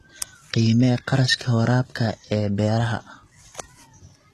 Qiimee kharashka waraabka ee beeraha.